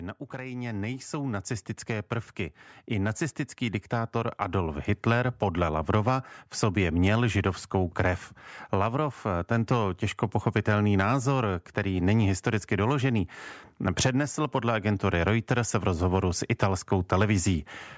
na Ukrajině nejsou nacistické prvky. I nacistický diktátor Adolf Hitler podle Lavrova v sobě měl židovskou krev. Lavrov tento těžko pochopitelný názor, který není historicky doložený, přednesl podle agentury Reuters v rozhovoru s italskou televizí.